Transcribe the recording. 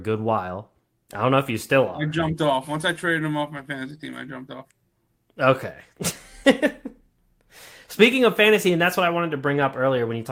good while. I don't know if you still are. I jumped off. Once I traded him off my fantasy team, I jumped off. Okay. Speaking of fantasy, and that's what I wanted to bring up earlier when you